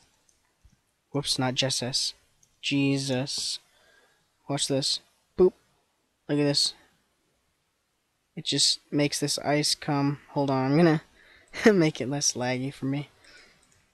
Whoops, not Jesus. Jesus. Watch this. Boop. Look at this. It just makes this ice come. Hold on, I'm gonna make it less laggy for me.